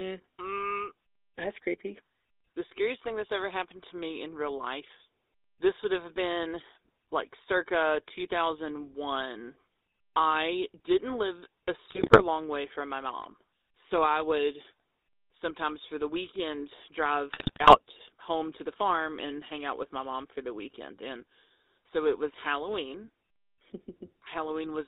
mm. That's creepy the scariest thing that's ever happened to me in real life, this would have been like circa 2001. I didn't live a super long way from my mom. So I would sometimes for the weekend drive out home to the farm and hang out with my mom for the weekend. And so it was Halloween. Halloween was